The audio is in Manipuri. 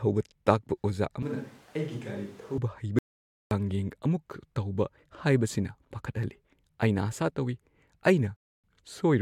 ꯊꯧꯕ ꯇꯥꯛꯄ ꯑꯣꯖꯥ ꯑꯃꯅ ꯑꯩꯒꯤ ꯒꯥꯔꯤ ꯊꯧꯕ ꯍꯩꯕꯒꯤ ꯆꯥꯡꯌꯦꯡ ꯑꯃꯨꯛ ꯇꯧꯕ ꯍꯥꯏꯕꯁꯤꯅ ꯄꯥꯈꯠꯍꯜꯂꯤ꯫ ꯑꯩꯅ ꯑꯥꯁꯥ ꯇꯧꯏ ꯑꯩꯅ ꯁꯣꯢꯔꯣꯢ